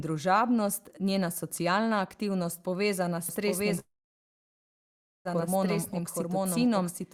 družabnost, njena socialna aktivnost, povezana s stresnim hormonom oksitocinom,